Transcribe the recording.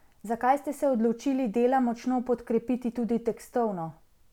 Zakaj ste se odločili dela močno podkrepiti tudi tekstovno?